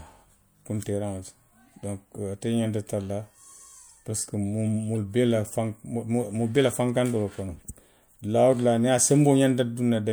kutu teeraŋo le ti. Donku ate le ňanta tara la moolu bee la faŋ, mo. mo. moo bee la fankantoo loŋ. Dulaa woo dulaa niŋ a senboo ňanta dunna